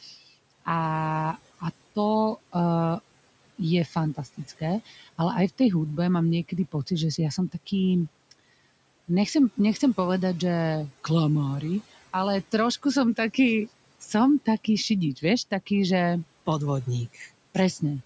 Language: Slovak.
A, a to uh, je fantastické, ale aj v tej hudbe mám niekedy pocit, že ja som taký... Nechcem, nechcem povedať, že klamári, ale trošku som taký, som taký šidič, vieš, taký, že... Podvodník. Presne.